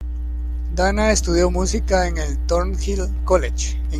Dana estudió música en el Thornhill College, en